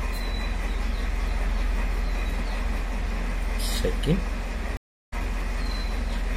की